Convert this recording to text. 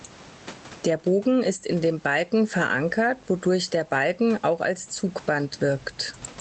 Der Bogen ist in dem Balken verankert, wodurch der Balken auch als Zugband wirkt.